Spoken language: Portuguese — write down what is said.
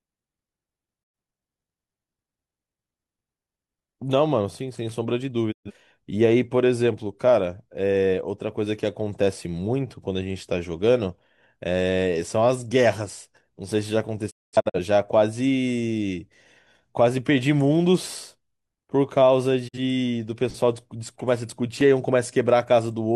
Não, mano, sim, sem sombra de dúvida. E aí, por exemplo, cara, é, outra coisa que acontece muito quando a gente tá jogando é, são as guerras. Não sei se já aconteceu, cara, já quase. Quase perdi mundos por causa de do pessoal dis- dis- começa a discutir, aí um começa a quebrar a casa do